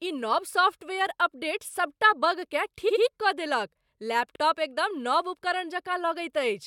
ई नव software update सभटा बगकेँ ठीक कऽ देलक। लैपटॉप एकदम नव उपकरण जकाँ लगैत अछि!